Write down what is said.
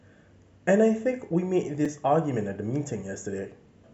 and I think we made this argument at the meeting yesterday